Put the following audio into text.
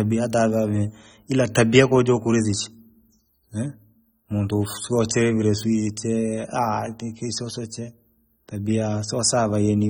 tabia ta vavii, ila tabia kojo kourizisha, muntu usioche vile suichee tukisosoche. Tabia siosawa yaani